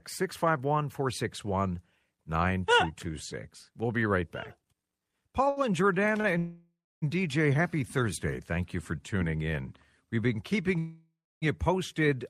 651 461 9226. We'll be right back. Paul and Jordana and DJ, happy Thursday. Thank you for tuning in. We've been keeping you posted